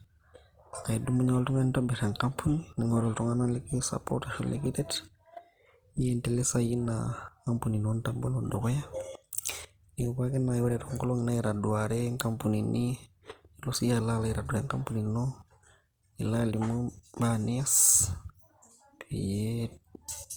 ekaidumunye oltung'ani nintobirr enkampuni ning'oru iltung'anak liki support ashu likiret niendelesayie ina ampunio ino dukuya epuo ake naaji ore toonkolongi naitaduari inkampunini nilo siiyie alo aitaduaya enkampuni ino nilo alimu imbaa niyas peyie